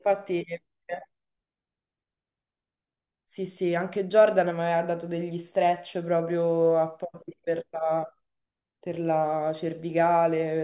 sì, sì, anche Jordan mi aveva dato degli stretch proprio apposta per la, per la cervicale, per